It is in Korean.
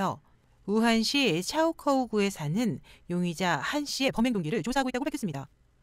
우한시 샤오커우구에 사는 용의자 한 씨의 범행 동기를 조사하고 있다고 밝혔습니다.